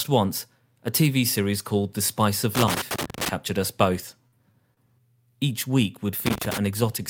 once, a TV series called The Spice of Life captured us both. Each week would feature an exotic